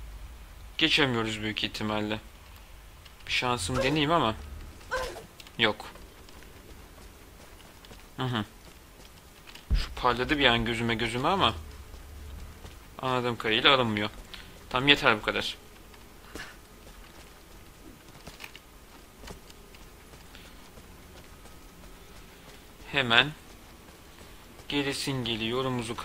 geçemiyoruz büyük ihtimalle. Bir şansım deneyeyim ama. Yok. Hı hı. Şu parladı bir an gözüme gözüme ama anladığım kadarıyla alınmıyor. Tam yeter bu kadar. Hemen gerisin geliyor. Yolumuzu